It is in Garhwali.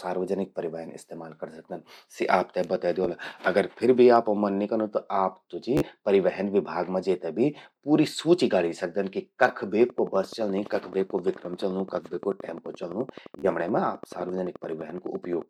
सार्वजनिक परिवहन इस्तेमाल करि सकदन। सि आपते बते द्योला। अगर फिर भी आपो मन नी कनू त आप ज्वो चि परिवहन विभाग मां जेते भि पूरी सूचि गाड़ि सकदन कि कख बे क्वो बस चल्लीं, कख से क्वो विक्रम चलणूं, कख बे क्वो टैंपो चलणूं। यमण्ये मां आप सार्वजनिक परिवहन कु उपयोग